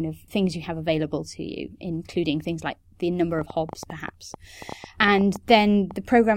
of things you have available to you, including things like the number of hobs, perhaps. And then the program